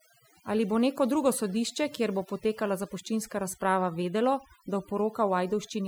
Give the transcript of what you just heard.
Ali bo neko drugo sodišče, kjer bo potekala zapuščinska razprava, vedelo, da oporoka v Ajdovščini